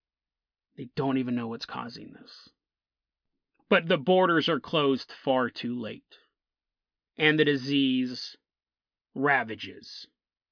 they don't even know what's causing this. But the borders are closed far too late, and the disease ravages